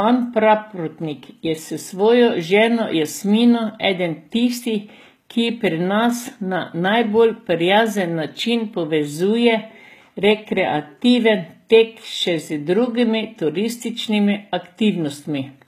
Praprotnik je s svojo ženo Jasmino eden tistih, ki pri nas na najbolj prijazen način povezuje rekreativen tek še z drugimi turističnimi aktivnostmi.